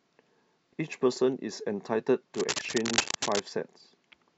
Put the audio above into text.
each person is entitled to exchange five sets